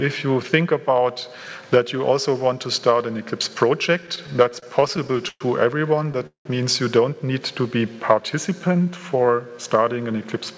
if you think about that you also want to start an Eclipse project. That's possible to everyone. That means you don't need to be participant for starting an Eclipse